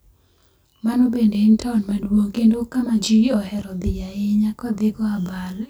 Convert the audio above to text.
Mano bende en taon maduong' kendo kama ji ohero dhiye ahinya ka dhi go abal a